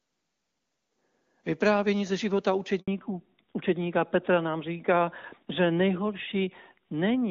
Vyprávění ze života učedníků, učedníka Petra nám říká, že nejhorší není